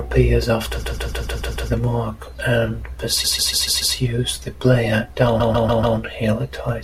appears after the mark and pursues the player downhill at high